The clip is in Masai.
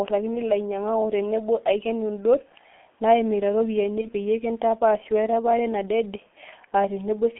nakurakini ilanyiangak o tenebo aiken udot naaimita iropiyani peyie kintapash werepare nadede, aa tenebo